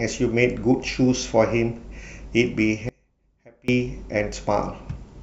as you made good shoes for him he'd be happy and smile